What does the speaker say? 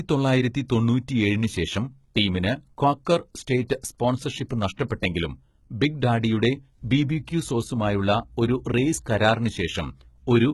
തൊള്ളായിരത്തി തൊണ്ണൂറ്റിയേഴിന്‌ ശേഷം ടീമിന് ക്വാക്കർ സ്‌റ്റേറ്റ് സ്‌പോൺസർഷിപ്പ് നഷ്‌ടപ്പെട്ടെങ്കിലും ബിഗ് ഡാഡിയുടെ ബിബിക്യു സോസുമായുള്ള ഒരു റേസ് കരാറിന് ശേഷം ഒരു